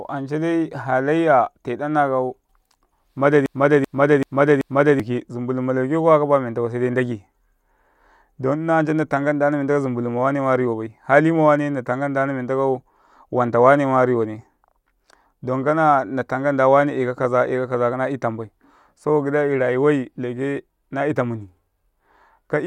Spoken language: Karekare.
ancadai halaiya teɗannakau madaɗi malauke zumbulum ma lauke kuwa kaba mentaƃai sedai ndagai don nna anca na tamkaɗa namentake zumbulum mawanema rewaƃai ,hali mawane natamkau nda namentaka kau wanta wanema rewane. ɗonkanana tamkau na nda wane eka kaza ekakaza rewane. saboka gidai rayuwai lauke naita muni ka